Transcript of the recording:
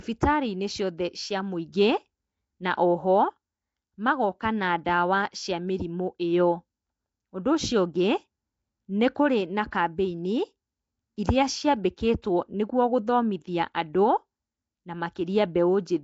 thibitarĩ-inĩ ciothe cia mũingĩ, na oho magooka na ndawa cia mĩrimũ iyo. Ũndũ ũcio ũngĩ, nĩ kũrĩ na kambĩini irĩa ciambĩkĩtwo, nĩguo gũthomithia andũ na makĩria mbeũ njĩthĩ